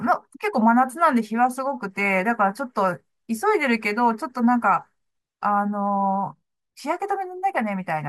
な、結構真夏なんで日はすごくて、だからちょっと急いでるけど、ちょっとなんか、あのー日焼け止め塗んなきゃね、みたい